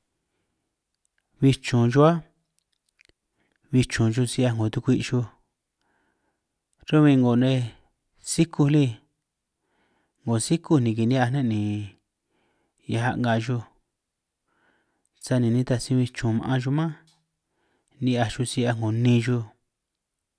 bin chun chuj áj, bi chun chuj si 'hiaj 'ngo tubi' chuj, run' bin 'ngo nej sikúj lí 'ngo sikúj ni kini'hiaj ne' ni hiaj a'nka chuj sani nitaj si bin chun ma'an chuj mánj, ni'hiaj chuj si 'hiaj 'ngo nni chuj